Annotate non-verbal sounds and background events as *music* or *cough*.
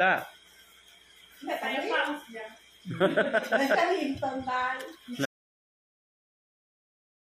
*laughs*